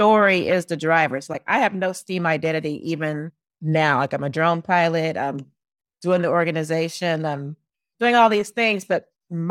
story is the driver. It's like I have no STEAM identity even now. Like I'm a drone pilot, I'm doing the organization, I'm doing all these things, but my